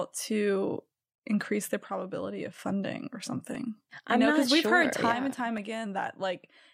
to increase the probability of funding or something. I know because we've sure, heard time yeah. and time again that like